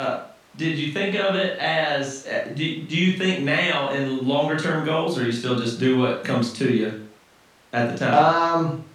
did you think of it as uh, do, do you think now in longer term goals, or you still just do what comes to you at the time? Um,